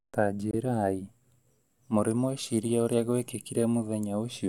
Tanjirai, mũrĩ mweciria ũrĩa gwekikire mũthenya ũcio